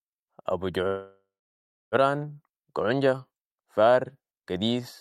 ابوجعران ، قعنجة ، فار ، كديس